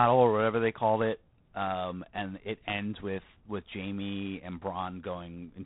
battle or whatever they called it. Um, and it ends with with Jaime and Bronn going into